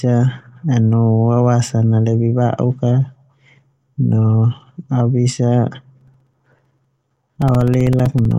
wawsa lebih ba'ukk no au bisa alelak no